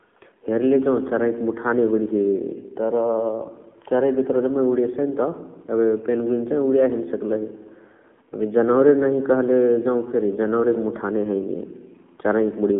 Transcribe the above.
हेरले जौ चेरैक मुठाने बणिहे तर चरै जतुरा जम्मे उणिएसइनत एबे पेनगुइन उणियाए हैने सकलही । एबे जनावेर नहिया कहले फेरी जनावरअक मुठाने हैने चरैक बणिय